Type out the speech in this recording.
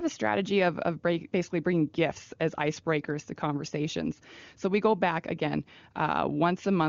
a strategy of, of break, basically bringing gifts as icebreakers to conversations. So we go back again uh, once a month